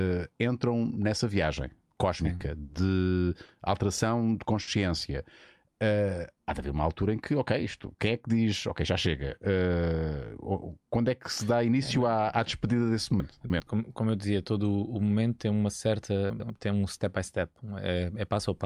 entram nessa viagem cósmica sim. de alteração de consciência. Uh, há de haver uma altura em que, ok, isto, quem é que diz, ok, já chega? Uh, quando é que se dá início à, à despedida desse momento? Como, como, eu dizia, todo o momento tem uma certa, tem um step by step, é, é passo a